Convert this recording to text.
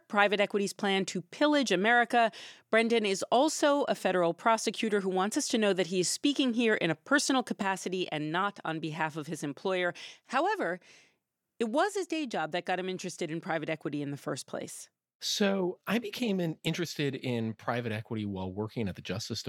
Private Equity's Plan to Pillage America. Brendan is also a federal prosecutor who wants us to know that he is speaking here in a personal capacity and not on behalf of his employer. However, it was his day job that got him interested in private equity in the first place. So I became interested in private equity while working at the Justice